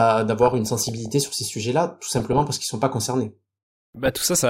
d'avoir une sensibilité sur ces sujets-là, tout simplement parce qu'ils sont pas concernés. Bah tout ça,